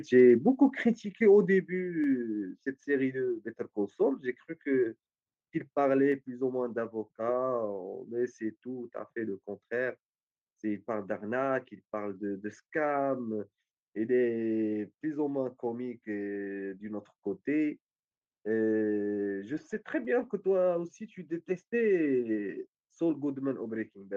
j'ai beaucoup critiqué au début euh, cette série de Better Call Saul. J'ai cru que qu'il parlait plus ou moins d'avocats, euh, mais c'est tout à fait le contraire. C'est- Il parle d'arnaque, il parle de, de scam. Il est plus ou moins comique euh, d'un autre côté. Euh, je sais très bien que toi aussi, tu détestais euh, Saul Goodman au Breaking Bad,